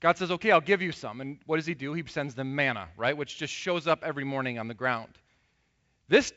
God says, Okay, I'll give you some. And what does He do? He sends them manna, right? Which just shows up every morning on the ground. This